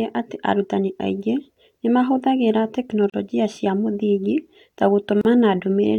atĩ arutani aingĩ nĩ maahũthagĩra tekinolonjĩ cia mũthingi (ta gũtũmana ndũmĩrĩri